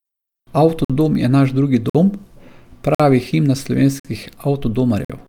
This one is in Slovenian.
Avtodom je naš drugi dom, pravi himna slovenskih avtodomarjev.